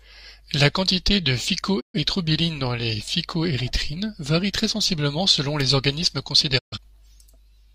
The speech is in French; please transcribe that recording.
La quantité de phycoérythrobiline dans les phycoérythrines varie très sensiblement selon les organismes considérés.